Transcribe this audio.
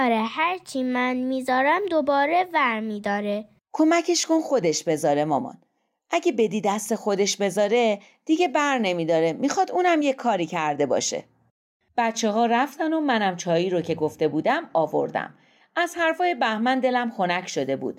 هرچی من میذارم دوباره ور میداره کمکش کن خودش بذاره مامان اگه بدی دست خودش بذاره دیگه بر نمیداره میخواد اونم یه کاری کرده باشه بچه ها رفتن و منم چایی رو که گفته بودم آوردم. از حرفای بهمن دلم خنک شده بود